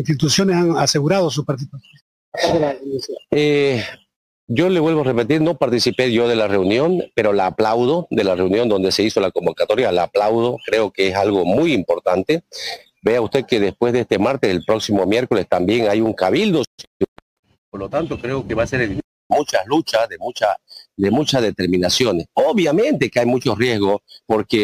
instituciones han asegurado su participación? Eh, yo le vuelvo a repetir, no participé yo de la reunión, pero la aplaudo de la reunión donde se hizo la convocatoria, la aplaudo, creo que es algo muy importante. Vea usted que después de este martes, el próximo miércoles, también hay un cabildo. Por lo tanto, creo que va a ser de muchas luchas, de, mucha, de muchas determinaciones. Obviamente que hay muchos riesgos porque